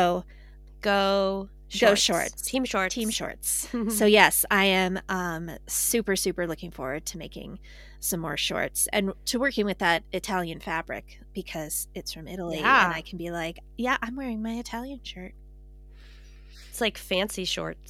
go shorts. go shorts. Team shorts. Team shorts. so yes, I am um super, super looking forward to making some more shorts and to working with that Italian fabric because it's from Italy. Yeah. And I can be like, yeah, I'm wearing my Italian shirt. It's like fancy shorts.